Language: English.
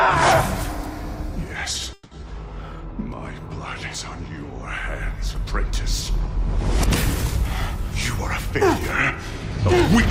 Yes. My blood is on your hands, apprentice. You are a failure, a